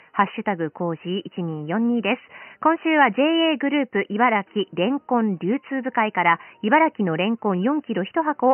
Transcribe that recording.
ハッシュタグコージー1242です。今週は JA グループ茨城レンコン流通部会から、茨城のレンコン4キロ1箱